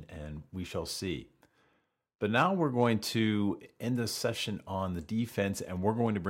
and we shall see. But now we're going to end the session on the defense, and we're going to bring